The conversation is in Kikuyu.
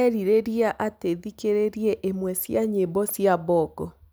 ndĩreriria ati thikĩrirĩeĩmwe cĩa nyĩmbo cĩa bongo